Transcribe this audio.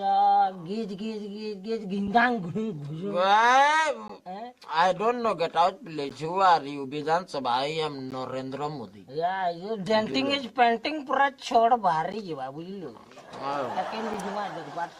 গিজ গিজ গিজ গিজ গিন্দাং ঘুরি ঘুরি I don't know. Get out, please. Who are you? Vidhan Sabha. I am Narendra Modi. Yeah, you denting is painting पूरा छोड़ भारी जीवा बुझ लो लेकिन बिजुवा एक बार